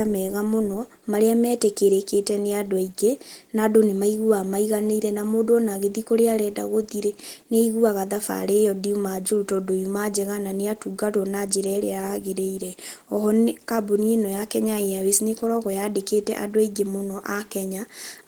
mega mũno marĩa metĩkĩrĩte nĩ andũ aingĩ na andũ nĩmaiguaga maiganĩire na mũndũ ona agĩthiĩ kũrĩa arenda gũthiĩ-rĩ nĩaiguaga thabarĩ ĩyo ndiuma njũru tondũ yuma njega na nĩatungatwo na njĩra ĩrĩa yagĩrĩire. Oho kambuni ĩno ya Kenya Airways nĩkoragwo yandĩkĩte andũ aingĩ mũno a a Kenya